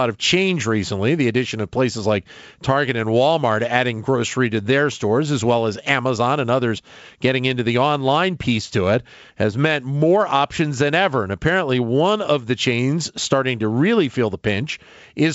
lot of change recently. The addition of places like Target and Walmart adding grocery to their stores, as well as Amazon and others getting into the online piece to it, has meant more options than ever. And apparently, one of the chains starting to really feel the pinch is